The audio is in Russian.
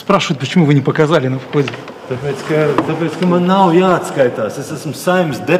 prašu, почему вы не показали на входе? Tāpēc, ka, tāpēc, ka man nav jāatskaitās. Es esmu saimnes